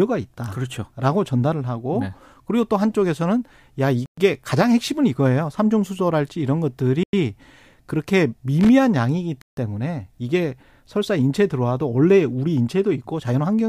있다. 그렇죠. 라고 전달을 하고 네. 그리고 또 한쪽에서는 야 이게 가장 핵심은 이거예요. 삼중 수소랄지 이런 것들이 그렇게 미미한 양이기 때문에 이게 설사 인체에 들어와도 원래 우리 인체에도 있고 자연 환경에도